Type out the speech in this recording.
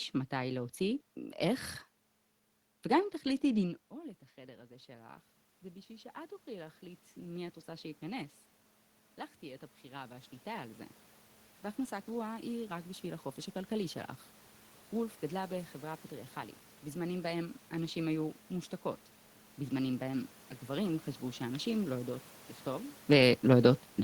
מתי להוציא, איך, וגם אם תחליטי לנעול את החדר הזה שלך, זה בשביל שאת תוכלי להחליט מי את רוצה שייכנס. לך תהיה את הבחירה והשליטה על זה. והכנסה קבועה היא רק בשביל החופש הכלכלי שלך. וולף גדלה בחברה פטריארכלית, בזמנים בהם הנשים היו מושתקות, בזמנים בהם הגברים חשבו שהנשים לא יודעות לכתוב ולא יודעות